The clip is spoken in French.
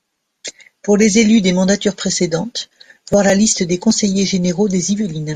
Pour les élus des mandatures précédentes, voir la liste des conseillers généraux des Yvelines.